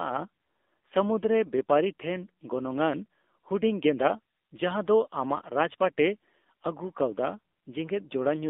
ᱵᱮᱱᱟᱜᱼᱟ ᱥᱟᱹᱢᱩᱫ ᱨᱮᱱ ᱵᱮᱯᱟᱨᱤ ᱴᱷᱮᱱ ᱜᱚᱱᱚᱝᱼᱟᱱ ᱦᱩᱰᱤᱧ ᱜᱮᱸᱫᱟᱜ ᱡᱟᱦᱟᱫᱚ ᱟᱢᱟᱜ ᱨᱟᱡᱯᱟᱴᱮ ᱟᱹᱜᱩ ᱠᱟᱹᱣᱫᱟ ᱡᱮᱜᱮᱫᱡᱳᱲᱟ